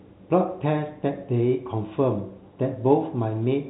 blood test that day confirm that both my maid